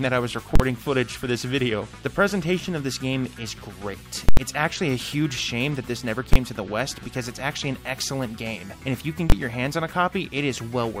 that I was recording footage for this video. The presentation of this game is great. It's actually a huge shame that this never came to the West because it's actually an excellent game, and if you can get your hands on a copy, it is well